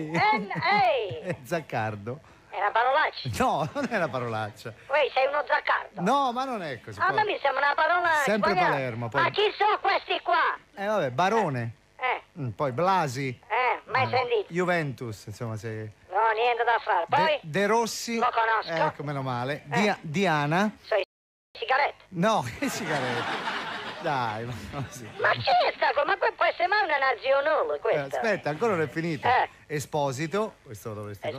ok! Ah, N-A. Eh, zaccardo. È una parolaccia? No, non è una parolaccia. Uè, sei uno zaccardo. No, ma non è così. Ah, ma mi sembra una parola. Sempre sbagliata. Palermo. Poi... Ma chi sono questi qua? Eh, vabbè, Barone. Eh. Mm, poi Blasi. Eh mai sentito. Juventus, insomma, se... No, niente da fare. Poi... De, De Rossi... Lo conosco. Eh, ecco, meno male. Eh. Dia, Diana... Sono i sigarette. No, che sigarette? Dai, ma così. Ma che sta? Ma può essere una nazionale eh, questa? Eh, aspetta, ancora non è finita. Eh. Esposito, questo lo dovresti